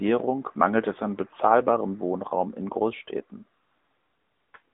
mangelt es an bezahlbarem Wohnraum in Großstädten.